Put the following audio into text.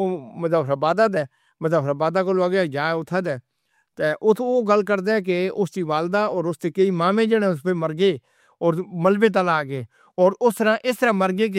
مظفرآباد مظفرآباد کو لگ رہا ہے گیاک ہتھارے اُتّے۔ اُتّو گال کرتا ہے کہ اُسے بھی والدا اور اُسے بھی مامے جس پے مر گئے اور ملبے طلاق کے اور اُس طرح اِس طرح مر گئے کہ